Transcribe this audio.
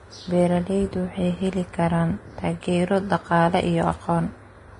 Beeraleydu waxay heli karaan taageero dhaqaale iyo aqoon.